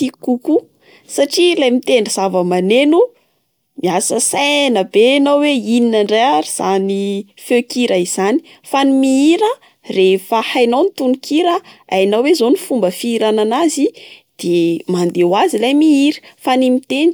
tiako kokoa. Satria ilay mitendry zavamaneno miasa saina bé enao hoe: inona indray ary zany feon-kira izany? Fa ny mihira rehefa hainao ny tononkira, hainao hoe zao fomba fihirana anazy de mandeha ho azy ilay mihira. Fa ny mitendry